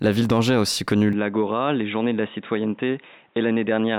La ville d'Angers a aussi connu l'Agora, les Journées de la citoyenneté et l'année dernière